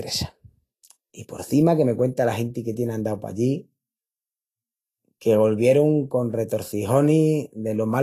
m'enteressa. I porcima que me cuenta la genti que tien andau pallí que golvierun con retorcijonis delo malu